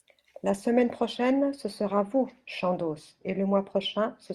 La semaine prochaine ce sera vous, Chandos, et le mois prochain ce